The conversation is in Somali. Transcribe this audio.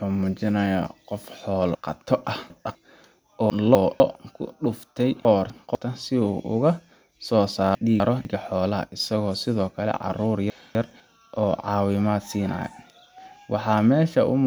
wuxuu mujinayaa qof xola daqato ah oo lo dufte qorta si u oga sosaro diga xolaha, isga sithokale carur yar cawimaad sinayo waxaa mesha u